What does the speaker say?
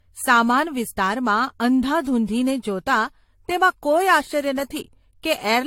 સામાન વિસ્તારમાં અંધાધૂંધીને જોતાં, તેમાં કોઈ આશ્ચર્ય નથી કે